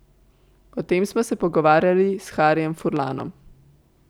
O tem smo se pogovarjali s Harijem Furlanom.